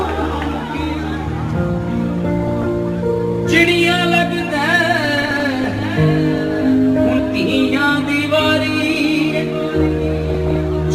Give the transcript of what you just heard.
ਚਿੜੀਆਂ ਲੱਗਦਾ